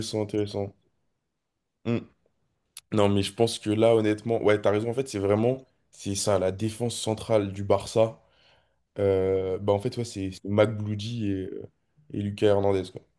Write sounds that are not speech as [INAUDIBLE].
intéressant. Hmm. Non, mais je pense que là, honnêtement, ouais, t'as raison. En fait, c'est vraiment, c'est ça, la défense centrale du Barça. Euh, bah, en fait, ouais, c'est c'est Mac Bloody et, euh, et Lucas Hernandez, quoi. [LAUGHS]